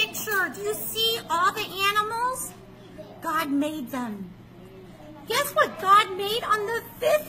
picture. Do you see all the animals? God made them. Guess what God made on the fifth